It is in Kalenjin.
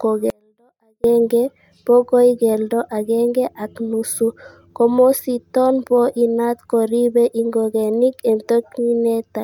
ko agenge bokoi keldo agenge ak nusu, komosiiton boo inat koriibe ingogenik en tokyinetab